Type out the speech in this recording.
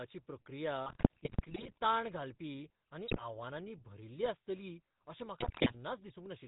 प्रक्रिया इतली ताण घालपी आनी आव्हानांनी भरिल्ली आसतली अशें म्हाका केन्नाच दिसूंक नाशिल्लें.